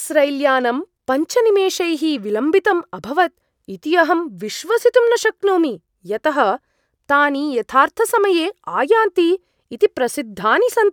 रैल्यानं पञ्च निमेषैः विलम्बितम् अभवत् इति अहं विश्वसितुं न शक्नोमि, यतः तानि यथार्थसमये आयान्ति इति प्रसिद्धानि सन्ति।